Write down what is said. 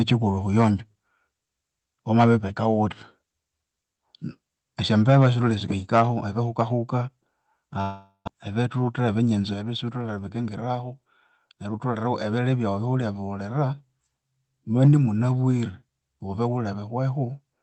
nikyikulhu obuyonjo, wamabibika wuthi? Esyambeba sisitholere sikahikahu ebihuka huka ebithuthi nebinyenze ebi sibitholere bikingirahu. Neryu wutholere ebyalya byawu ahawulyabiwulira, bwamabya inimunabwire wubiwule bihwehu.